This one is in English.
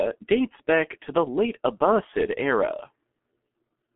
dates back to the late Abbasid era.